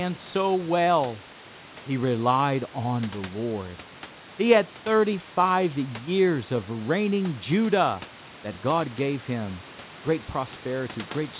so well, he relied on the Lord. He had 35 years of reigning Judah that God gave him great prosperity, great